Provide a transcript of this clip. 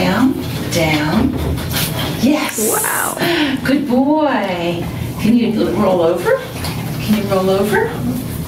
down. Down. Yes. Wow. Good boy. Can you roll over? Can you roll over?